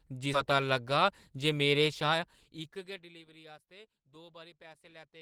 जिसलै पता लग्गा जे मेरे शा इक गै डलीवरी आस्तै दो बारी पैसे लैते